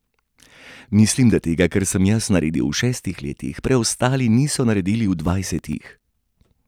Mislim, da tega, kar sem jaz naredil v šestih letih, preostali niso naredili v dvajsetih.